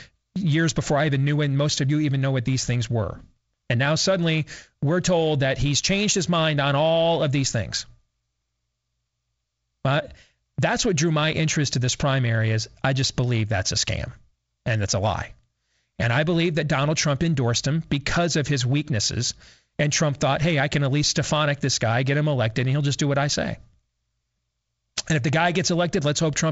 years before I even knew when most of you even know what these things were. And now suddenly we're told that he's changed his mind on all of these things. But uh, that's what drew my interest to this primary is I just believe that's a scam and it's a lie. And I believe that Donald Trump endorsed him because of his weaknesses. And Trump thought, hey, I can at least Stefanik this guy, get him elected, and he'll just do what I say. And if the guy gets elected, let's hope Trump